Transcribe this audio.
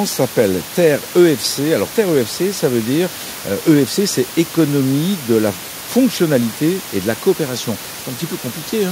s'appelle Terre EFC. Alors Terre EFC, ça veut dire EFC, e c'est économie de la fonctionnalité et de la coopération. C'est un petit peu compliqué,